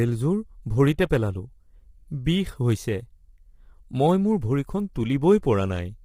ডাম্বেলযোৰ ভৰিতে পেলালো, বিষ হৈছে। মই মোৰ ভৰিখন তুলিবই পৰা নাই।